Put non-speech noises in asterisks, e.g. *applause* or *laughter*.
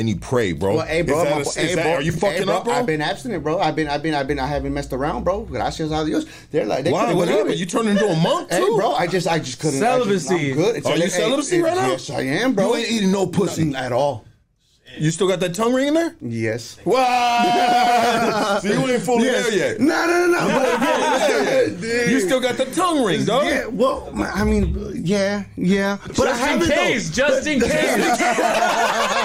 then you pray, bro? Well, hey, bro, my, a, hey, that, bro are you fucking hey, bro, up, bro? I've been abstinent, bro. I've been, I've been, I've been, I haven't messed around, bro. Gracias a Dios. They're like, they why? What happened? You turned into a monk, *laughs* too? Hey, bro, I just, I just couldn't. Celibacy. just, I'm good. It's are like, you hey, celibacy right now? Yes, I am, bro. You ain't eating no pussy Nothing at all. You still got that tongue ring in there? Yes. Wow. *laughs* so you ain't fully yes. there yet. No, no, no, no. you still got the tongue ring, dog. Yeah. Well, I mean, yeah, yeah. But just I in case. Though. Just in case. *laughs*